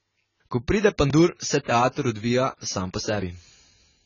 Ko pride Pandur, se teater odvija sam po sebi.